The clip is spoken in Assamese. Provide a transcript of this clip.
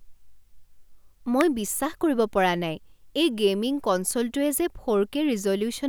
মই বিশ্বাস কৰিব পৰা নাই এই গে'মিং কনছ'লটোৱে যে ফ'ৰ কে ৰিজ'লিউশ্যনত